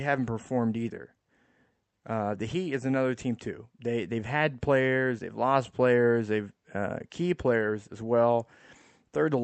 haven't performed either. Uh, the Heat is another team too. They they've had players, they've lost players, they've uh, key players as well. Third to